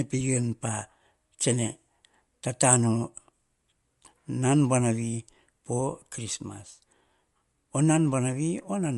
nene pe u enu pa tsene tota nu o nan buanavi o krismas. O nan buanavi, o nan